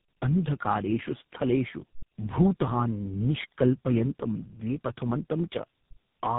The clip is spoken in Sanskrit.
अन्धकारेषु स्थलेषु भूतान् निष्कल्पयन्तं वेपथुमन्तं च